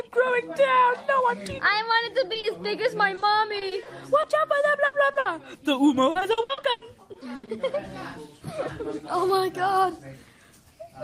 growing down! No, I'm keeping- I wanted to be as big as my mommy! Watch out for the blah blah blah! The Umo has awoken! oh my god!